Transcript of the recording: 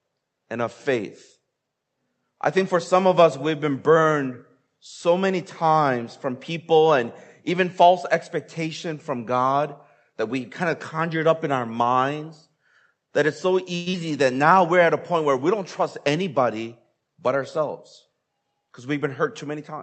and of faith. I think for some of us, we've been burned so many times from people and even false expectation from God that we kind of conjured up in our minds that it's so easy that now we're at a point where we don't trust anybody but ourselves because we've been hurt too many times.